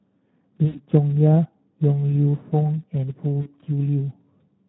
Lim Chong Yah Yong Lew Foong and Foo Tui Liew